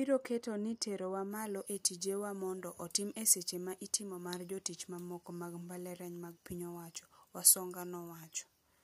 keto ni terowa malo e tije wa mondo otim e seche ma itimo mar jotich mamoko mag mbalariany mag piny owacho," Wasonga nowacho.